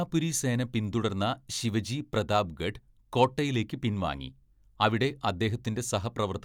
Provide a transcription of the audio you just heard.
സേന പിന്തുടർന്ന ശിവജി പ്രതാപ്ഗഡ് കോട്ടയിലേക്ക് പിൻവാങ്ങി, അവിടെ അദ്ദേഹത്തിന്റെ സഹപ്രവർത്തകരിൽ